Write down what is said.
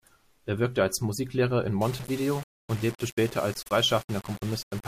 Er wirkte als Musiklehrer in Montevideo und lebte später als freischaffender Komponist in